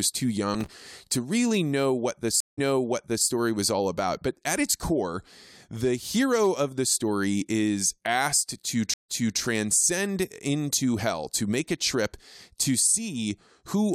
was too young to really know what the story was all about. But at its core, the hero of the story is asked to transcend into hell, to make a trip to see who